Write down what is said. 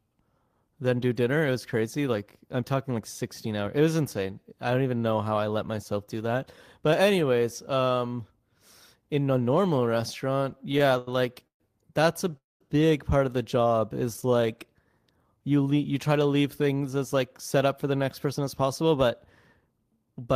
then do dinner. It was crazy. Like I'm talking like 16 hours. It was insane. I don't even know how I let myself do that. But anyways, um in a normal restaurant, yeah, like that's a big part of the job is like you le- you try to leave things as like set up for the next person as possible, but